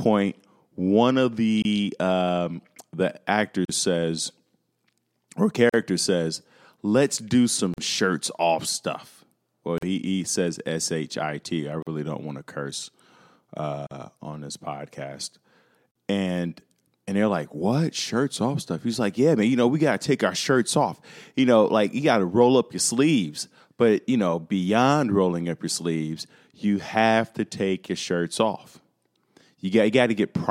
point, one of the um, the actors says, or character says, "Let's do some shirts off stuff." Well, he, he says S H I T. I really don't want to curse uh, on this podcast. And and they're like, "What shirts off stuff?" He's like, "Yeah, man. You know, we gotta take our shirts off. You know, like you gotta roll up your sleeves. But you know, beyond rolling up your sleeves, you have to take your shirts off. You got you got to get